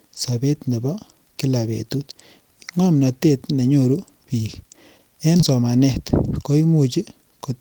sober nebo Kila betut. Ngomnotet nenyoru biik en somanet koimuch